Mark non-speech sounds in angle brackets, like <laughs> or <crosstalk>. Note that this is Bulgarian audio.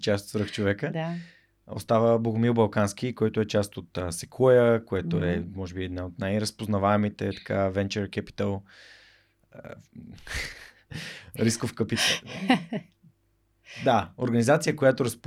част от човека. <laughs> да. остава Богомил Балкански, който е част от а, Секоя, което е, може би, една от най-разпознаваемите така, Venture Capital <laughs> рисков капитал. <laughs> да, организация, която